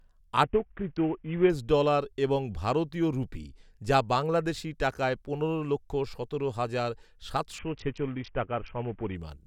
আটককৃত US dollar এবং ভারতীয় রুপি যা বাংলাদেশী টাকায় পনেরো লক্ষ সতেরো হাজার সাতশো ছেচল্লিশ টাকার সমপরিমাণ